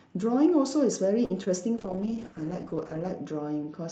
drawing also is very interesting for me I like go I like drawing cause